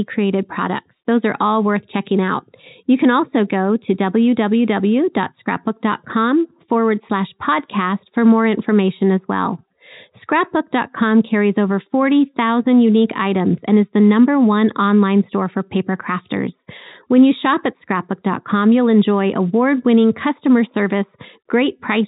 created products. Those are all worth checking out. You can also go to www.scrapbook.com forward slash podcast for more information as well. Scrapbook.com carries over 40,000 unique items and is the number one online store for paper crafters. When you shop at scrapbook.com, you'll enjoy award winning customer service, great